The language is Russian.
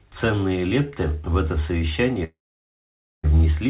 Ценные лепты в это совещание внесли